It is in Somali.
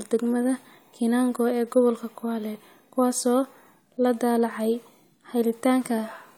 degmada Kinango ee gobolka Kwale, kuwaasoo la daalaa dhacayay helitaanka